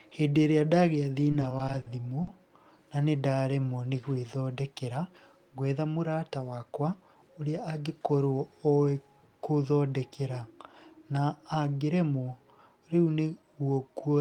Hĩndĩ ĩrĩa ndagĩa thĩna wa thimũ, na nĩ ndaremwo nĩ gwĩthondekera, ngwetha mũrata wakwa ũrĩa angĩkorwo ooĩ kũthondekera. Na angĩremwo rĩu nĩguo nguoya